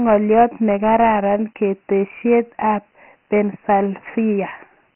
ng'aliot nekararan ketesyet ab pennyslavia.